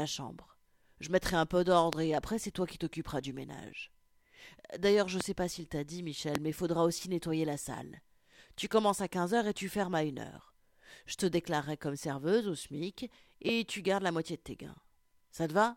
chambre. Je mettrai un peu d'ordre et après, c'est toi qui t'occuperas du ménage. Euh, d'ailleurs, je sais pas s'il t'a dit, Michel, mais faudra aussi nettoyer la salle. Tu commences à 15 heures et tu fermes à 1 heure. Je te déclarerai comme serveuse au SMIC et tu gardes la moitié de tes gains. Ça te va